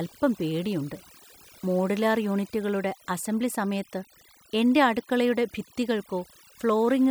അൽപ്പം പേടിയുണ്ട് . മോഡുലാർ യൂണിറ്റുകളുടെ അസംബ്ലി സമയത്ത് എന്‍റെ അടുക്കളയുടെ ഭിത്തികൾക്കോ ഫ്ലോറിങ്ങുകൾക്കോ